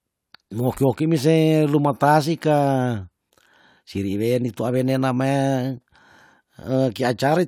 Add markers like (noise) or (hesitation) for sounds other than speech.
mu oki oki mise lumotaa sika siri weni tua wene nam (hesitation) ki acarai